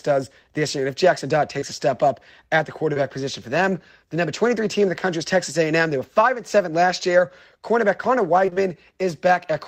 does this year. And if Jaxson Dart takes a step up at the quarterback position for them, the number 23 team in the country is Texas A&M. They were 5 and 7 last year. Cornerback Conner Weigman is back at